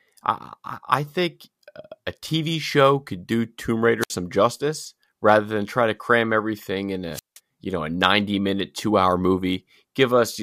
I, I think uh, a TV show could do Tomb Raider some justice rather than try to cram everything in a you know a 90 minute two hour movie give us you